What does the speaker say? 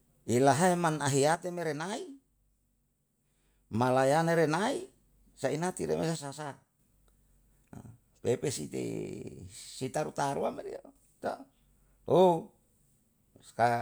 I lahae man ahiyate me renai, malayane renai, sainati remasa sa'a saat. peipesi si taru taru ambel iyao suka